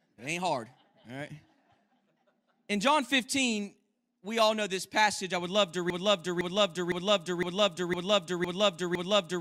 It ain't hard, all right? In John 15, we all know this passage. I would love to read